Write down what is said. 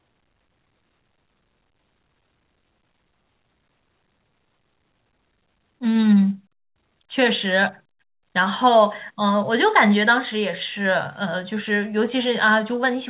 嗯，确实。然后，嗯、我就感觉当时也是，呃，就是尤其是啊，就问你喜